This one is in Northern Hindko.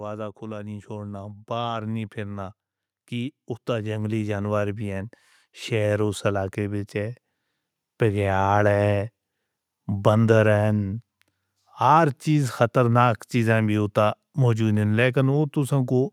دروازہ کھلا نہیں چھوڑنا باہر نہیں پھیلنا کہ اتھا جنگلی جانور بھی ہیں شہر اس علاقے وچ، پگھیار ہیں بندر ہیں ہر چیز خطرناک چیزیں بھی اتھا موجود ہیں لیکن اتھو تسی